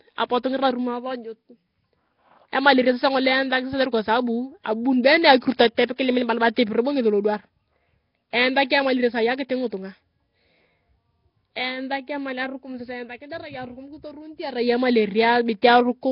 apot ngirarume asojut, emaleria ngolo sasa eansak sasa kwa sabu mburii been akira totep kilimlimak alap atepi robo ngesi lodwar, eyansak emaleria sai akiting naitunga, eyansak arukum iensakini evai arukum kitorunte orai emaleria esibit